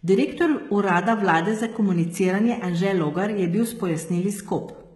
Direktor urada vlade za komuniciranje Anže Logar je bil s pojasnili skop.